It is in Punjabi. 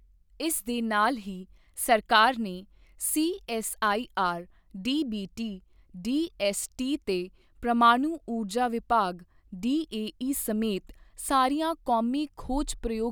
ਇਸ ਦੇ ਨਾਲ ਹੀ ਸਰਕਾਰ ਨੇ ਸੀਐੱਸਆਈਆਰ ਡੀਬੀਟੀ, ਡੀਐੱਸਟੀ ਤੇ ਪ੍ਰਮਾਣੂ ਊਰਜਾ ਵਿਭਾਗ ਡੀਏਈ ਸਮੇਤ ਸਾਰੀਆਂ ਕੌਮੀ ਖੋਜ